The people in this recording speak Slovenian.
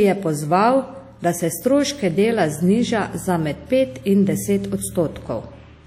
je pozval, da se stroške dela zniža za med pet in deset odstotkov.